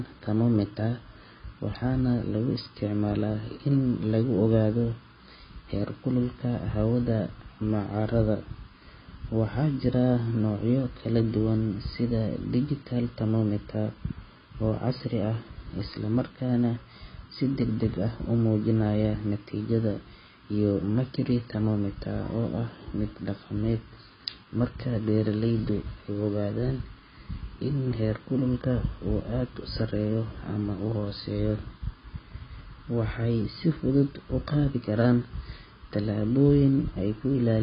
thermometer, waxaana lagu isticmaalaa in lagu ogaado heer kulka hawada ama carrada. Waxaa jira noocyo kala duwan sida digital thermometer oo casri ah, isla markaana si degdeg ah u muujinaya natiijada, iyo mercury thermometer oo ah mid dhaqameed. Marka beeraleydu ay ogaadaan in heerkulka uu aad u sareeyo ama u hooseeyo, waxay si fudud u qaadi karaan tallaabooyin ay ku